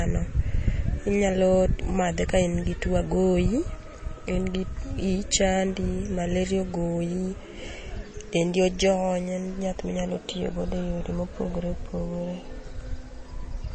dhano. Inyalo madhe ka in gi tuo agoyi, iyi chandi, malaria ogoyi, dendi ojony. En yath minyalo tiyo godo e yore ma opogore opogore